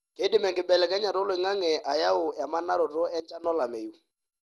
keidim enkibelekenyata oloingange ayau emanaroto enchan olameyu,